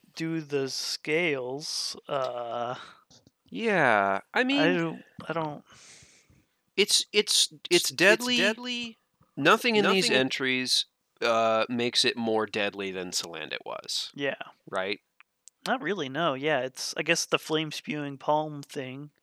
do the scales. Uh, yeah, I mean, I don't, I don't. It's it's it's deadly. Nothing in these entries uh, makes it more deadly than Salandit was. Yeah. Right. Not really. No. Yeah. It's I guess the flame spewing palm thing.